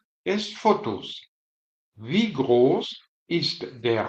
des Fotos. Wie groß ist der